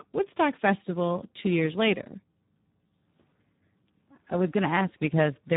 Woodstock Festival two years later. I was going to ask because there